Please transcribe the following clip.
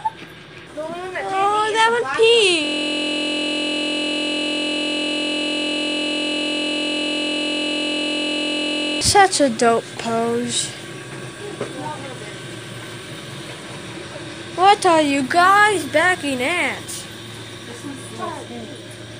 Oh, that one peed. Such a dope pose. What are you guys backing at?